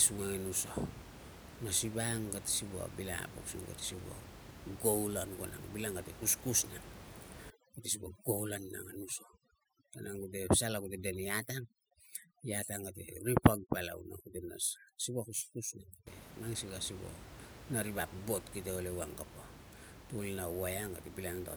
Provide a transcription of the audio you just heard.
ang e nusa. Na siva ang kate siva bilangang using kate siva gold an nang, bilangang kate akuskus nang, kate siva gold an nang a nusa, na nang kute pasal na kute de ni at ang, iat ang kate ripag palau na kute nas, siva kuskus nang. Mang sikei a siva na ri vap bot kite ol ewang kapa tukulina waia ang kate bilangang ta